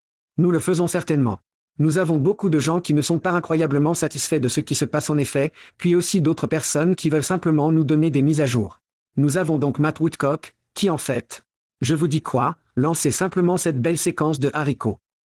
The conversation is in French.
Nous le faisons certainement. Nous avons beaucoup de gens qui ne sont pas incroyablement satisfaits de ce qui se passe en effet, puis aussi d'autres personnes qui veulent simplement nous donner des mises à jour. Nous avons donc Matt Woodcock, qui en fait je vous dis quoi, lancez simplement cette belle séquence de haricots.